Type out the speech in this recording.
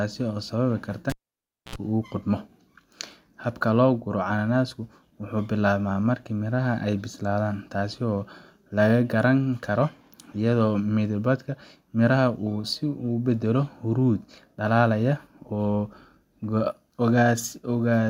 taasoo sababi karta uu qudhmo. Habka loo guro cananaaska wuxuu bilaabmaa marka miraha ay bislaadaan, taas oo la garan karo iyadoo midabka miraha uu isu beddelo huruud dhalaalaya,